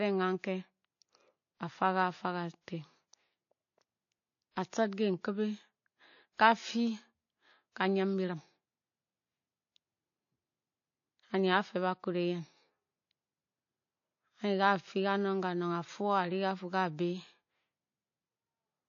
e kanke a-fa ge fa kati, a-tcid kenkibe ka-fii, ka nyim birim anyi aa-fe bakwud eyen, e-e ka-a fii kanong kanong, af fuo a-ri a-fuu ga-a-bě,